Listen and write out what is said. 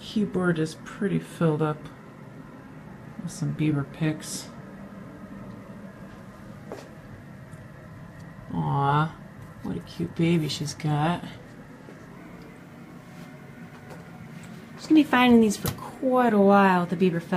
Keyboard is pretty filled up with some Bieber picks. Aw, what a cute baby she's got. She's gonna be finding these for quite a while, the Bieber